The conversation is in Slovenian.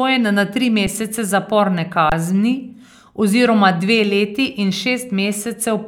obsojen na tri mesece zaporne kazni oziroma dve leti in šest mesecev